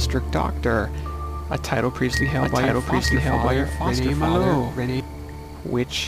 District Doctor, a title previously held by your foster father, René Malot, which